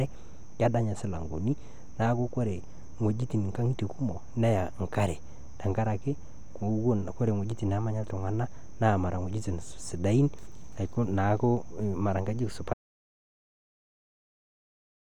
kedany si irmilangoni naaku kore wejin inkang'itie kumok neyaa inkare tengaraki kore wejitin naamanya ltungana naa mara wejitin sidain naaku mara nkajijik supati neyau